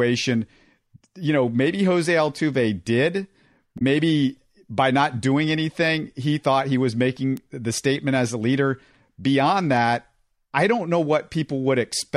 situation, you know, maybe Jose Altuve did. Maybe by not doing anything, he thought he was making the statement as a leader. Beyond that, I don't know what people would expect